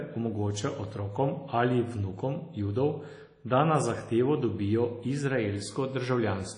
omogoča otrokom ali vnukom Judov, da na zahtevo dobijo izraelsko državljanstvo.